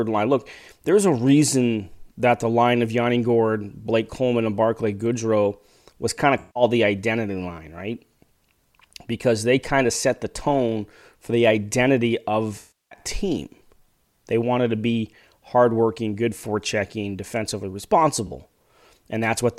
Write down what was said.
line, look, there's a reason that the line of Yanni Gourde, Blake Coleman, and Barclay Goodrow was kind of the identity line, right? Because they kind of set the tone for the identity of team. They wanted to be hardworking, good for checking, defensively responsible. And that's what